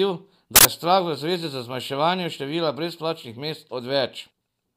da je strah v zvezi z zmanjševanjem števila brezplačnih mest odveč.